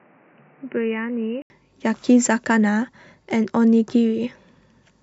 Biryani Yakizakana and Onigiri